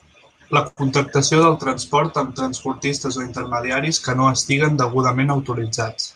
La contractació del transport amb transportistes o intermediaris que no estiguen degudament autoritzats.